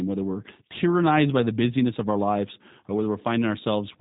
whether we're tyrannized by the busyness of our lives or whether we're finding ourselves